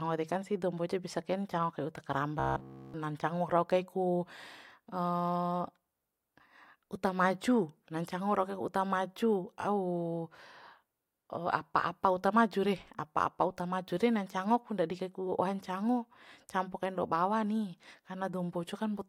dekan sih dou mbojo bisa kain ncango kai uta karamba rau roa na ncango rau kai ku uta maju na ncango rau kai ku uta maju au apa apa uta maju re apa apa uta maju rena ncango ku ndadi kai ku oha ncango campo kain lo bawa ni karna dou mbojo kan mboto